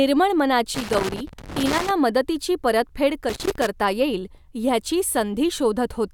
निर्मळ मनाची गौरी टीनाला मदतीची परतफेड कशी करता येईल हयाची संधी शोधत होती.